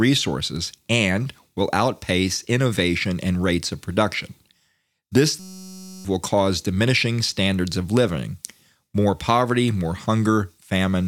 resources and will outpace innovation and rates of production. This, will cause diminishing standards of living more poverty, more hunger, famine,